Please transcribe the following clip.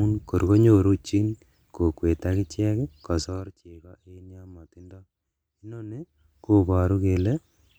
korkonyorjin kokwet akichek kosor cheko en yon motindo, inoni koboru kele